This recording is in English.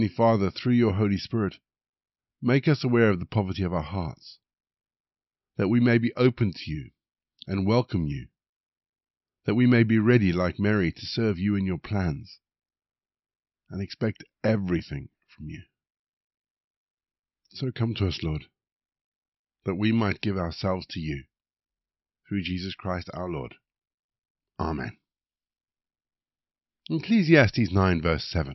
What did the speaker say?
Father, through your Holy Spirit, make us aware of the poverty of our hearts, that we may be open to you and welcome you, that we may be ready, like Mary, to serve you in your plans and expect everything from you. So come to us, Lord, that we might give ourselves to you through Jesus Christ our Lord. Amen. Ecclesiastes 9, verse 7.